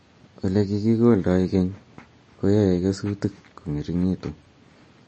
Ole kikioldoi keny ko yae kesutik ko ngeringitu